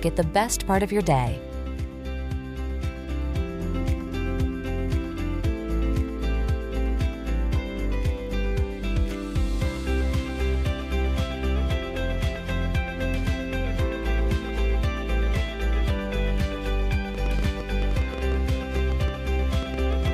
it the best part of your day.